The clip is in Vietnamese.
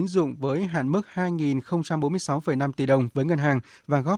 dụng với hạn mức 2.046,5 tỷ đồng với ngân hàng và góp